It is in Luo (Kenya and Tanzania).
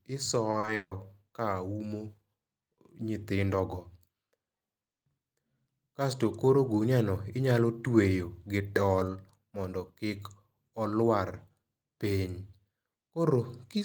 isoyo ka umo nyithindo go. Kasto koro ogunia no inyalo tweyo gi tol mondo kik olwar piny. Koro